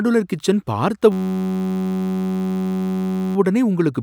modular kitchen பார்த்த உடனே உங்களுக்கு